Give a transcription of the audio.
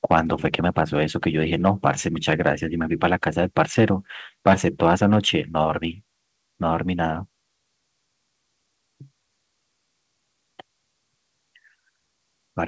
Cuando fue que me pasó eso, que yo dije, no, parce, muchas gracias. Y me fui para la casa del parcero. Parce, toda esa noche no dormí, no dormí nada.